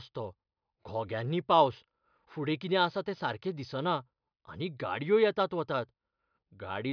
रस्तो, घोग्यांनी पावस, फुडें कितें आसा तें सारकें दिसना आनी गाडयो येतात वतात, गाडी